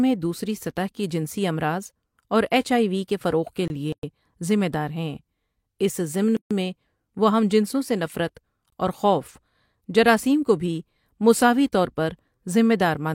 میں دوسری سطح کی جنسی امراض اور ایچ آئی وی کے فروغ کے لیے ذمے دار ہیں اس ضمن میں وہ ہم جنسوں سے نفرت اور خوف جراثیم کو بھی مساوی طور پر ذمے دار